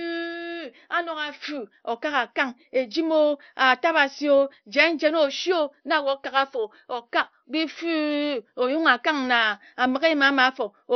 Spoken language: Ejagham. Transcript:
ebi aji okim ka ngum aku nchane afu anok afu okak akang ejim o ata abasi e jen jen osi o na wae okak afor a okak bi-fu oyunghi akank na abighi yim ama afor